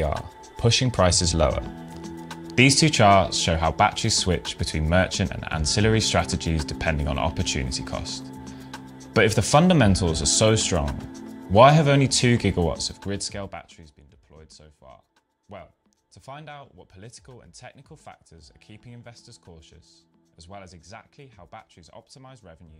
pushing prices lower. These two charts show how batches switch between merchant and ancillary strategies depending on opportunity cost. But if the fundamentals are so strong, why have only 2 gigawatts of grid-scale batteries been deployed so far? Well, to find out what political and technical factors are keeping investors cautious, as well as exactly how batteries optimise revenue,